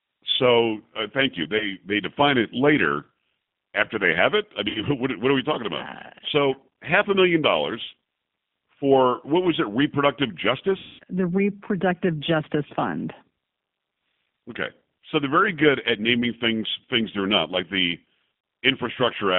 So, uh, thank you. They they define it later after they have it. I mean, what, are we talking about? Uh, so, half a million dollars for what was it? Reproductive justice. The Reproductive Justice Fund. Okay, so they're very good at naming things things they're not. Like the Infrastructure